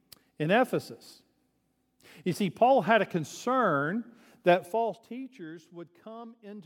in Ephesus. You see, Paul had a concern that false teachers would come into